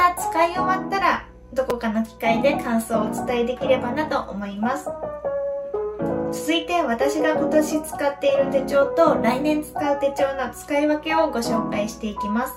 た使い終わったらどこかの機会で感想をお伝えできればなと思います続いて私が今年使っている手帳と来年使う手帳の使い分けをご紹介していきます